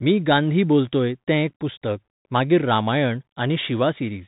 मी गांधी बोलतोय' तें एक पुस्तक, मागीर रामायण आनी शिवा सिरीज